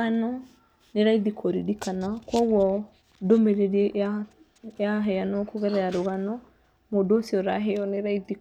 rũgano nĩ raithĩ kũririkana. Kogwo ndũmĩrĩri yaheanwo kugerera rugano mũndũ ũcio ũraheo nĩ raithi